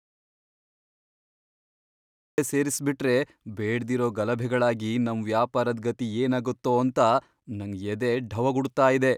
ಸೇರಿಸ್ಬಿಟ್ರೆ ಬೇಡ್ದಿರೋ ಗಲಭೆಗಳಾಗಿ ನಮ್ ವ್ಯಾಪಾರದ್ ಗತಿ ಏನಾಗತ್ತೋಂತ ನಂಗ್ ಎದೆ ಢವಗುಡ್ತಾಯಿದೆ.